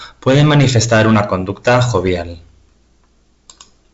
pueden manifestar una conducta jovial.